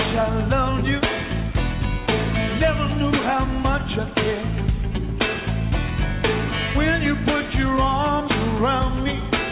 I loved you Never knew how much I cared When you put your arms around me